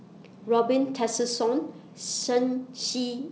Robin Tessensohn Shen Xi